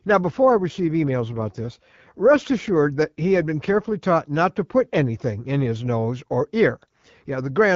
Now, before I receive emails about this, rest assured that he had been carefully taught not to put anything in his nose or ear. Yeah, the